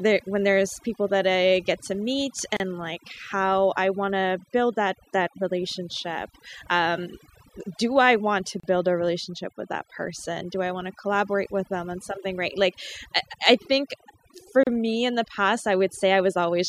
there when there's people that I get to meet and like how I want to build that that relationship um do I want to build a relationship with that person? Do I want to collaborate with them on something right? Like I, I think for me in the past, I would say I was always